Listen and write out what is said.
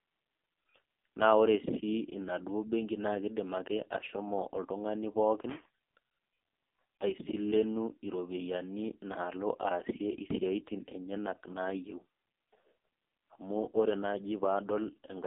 naa ore si inaduo benki na kidim ake ashomo oltung'ani pookin, aisilenu iropiyiani naalo aasie isiaitin enyanak naayieu. Amu ore naji padol